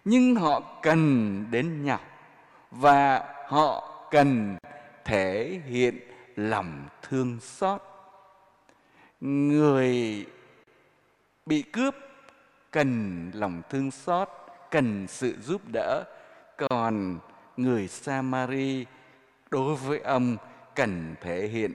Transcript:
nhưng họ cần đến nhau và họ cần thể hiện lòng thương xót người bị cướp cần lòng thương xót cần sự giúp đỡ còn người samari đối với ông cần thể hiện